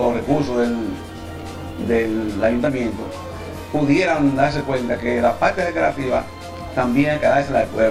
los recursos del, ayuntamiento, pudieran darse cuenta que la parte recreativa también hay que la al pueblo,